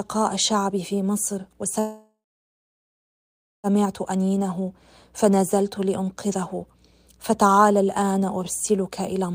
شقاء شعبي في مصر وسمعت انينه فنزلت لانقذه فتعال الان ارسلك الى